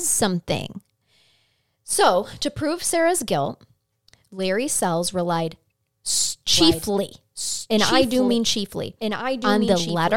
something. So, to prove Sarah's guilt, Larry Sells relied chiefly, and I do mean chiefly, on the letter